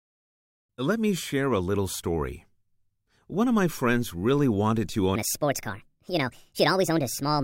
Let me share a little story. One of my friends really wanted to own a sports car. You know, she had always owned a small,